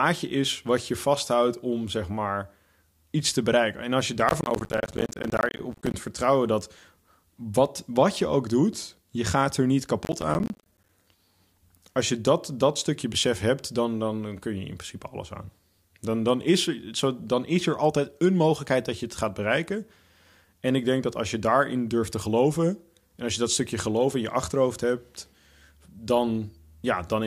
draadje is wat je vasthoudt om, zeg maar, iets te bereiken. En als je daarvan overtuigd bent en daarop kunt vertrouwen dat wat, wat je ook doet, je gaat er niet kapot aan als je dat, dat stukje besef hebt, dan, dan, kun je in principe alles aan. Dan, dan, is er, zo, dan is er altijd een mogelijkheid dat je het gaat bereiken. En ik denk dat als je daarin durft te geloven, en als je dat stukje geloof in je achterhoofd hebt, dan, ja, dan